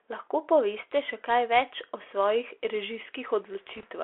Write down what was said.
Lahko poveste še kaj več o svojih režijskih odločitvah?